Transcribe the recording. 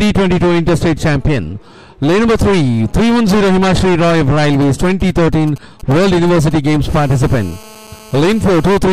2022 Interstate Champion. Lane number 3, 310 Himashree Roy of Railways, 2013 World University Games participant. Lane 4,